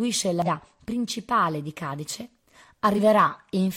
la via principale di Cadice, arriverà